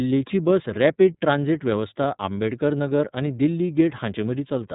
दिल्लीची bus rapid transit वेवस्था आंबेडकर नगर आनी दिल्ली गेट हांचेमदीं चलता.